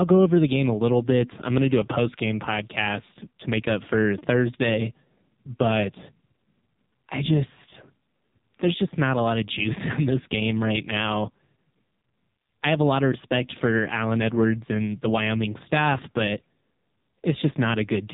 go over the game a little bit. I'm going to do a post-game podcast to make up for Thursday, but I just there's just not a lot of juice in this game right now. I have a lot of respect for Allen Edwards and the Wyoming staff, but it's just not a good